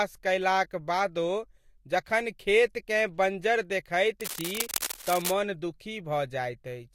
कयलाक बादो जखन खेतकेँ बंजर देखैत छी तँ मन दुखी भऽ जाइत अछि।